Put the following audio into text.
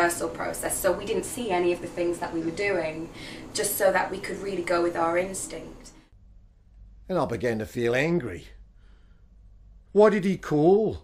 rehearsal process, so we didn't see any of the things that we were doing, just so that we could really go with our instinct. And I began to feel angry. Why did he call?